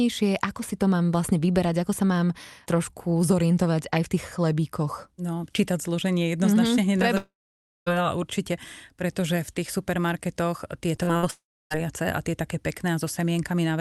Ako si to mám vlastne vyberať? Ako sa mám trošku zorientovať aj v tých chlebíkoch? No, čítať zloženie jednoznačne mm-hmm. hneď Treba, na povedala určite, pretože v tých supermarketoch tie tmavo tváriace a tie také pekné a so semienkami na